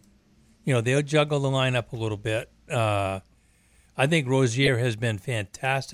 you know they'll juggle the lineup a little bit. Uh, I think Rozier has been fantastic,